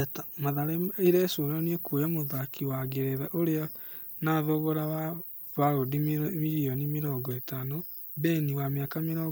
(Njata) Mathare ĩrecũrania kuoya mũthaki wa Ngeretha ũrĩ na thogira wa baũndi mirioni mĩrongo ĩtano, Beni wa mĩaka mĩrongo